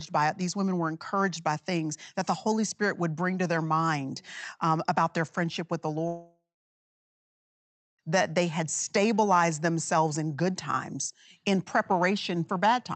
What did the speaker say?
by it. These women were encouraged by things that the Holy Spirit would bring to their mind um, about their friendship with the Lord. that they had stabilized themselves in good times in preparation for bad